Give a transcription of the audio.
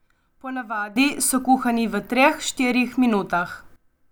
Po navadi so kuhani v treh, štirih minutah.